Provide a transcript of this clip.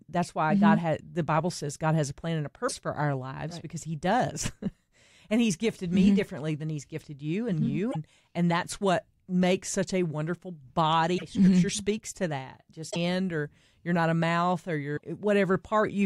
that's why mm-hmm. God had the Bible says God has a plan and a purpose for our lives right. because He does, and He's gifted me mm-hmm. differently than He's gifted you and mm-hmm. you, and and that's what makes such a wonderful body Christ. Scripture mm-hmm. speaks to that. Just hand or you're not a mouth or you're whatever part you